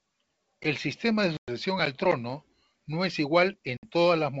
El sistema de sucesión al trono no es igual en todas las